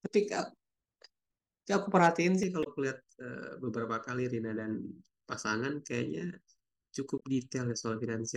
Tapi ka- aku perhatiin sih kalau aku lihat eh, beberapa kali Rina dan pasangan kayaknya cukup detail ya soal finansial.